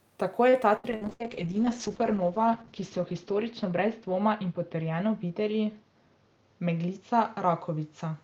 Tako je ta trenutek edina supernova, ki so jo historično brez dvoma in potrjeno videli, meglica Rakovica.